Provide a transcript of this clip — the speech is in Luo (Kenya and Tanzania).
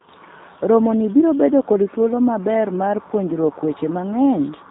romoni biro bedo kod thuolo maber mar puonjruok weche mang'eny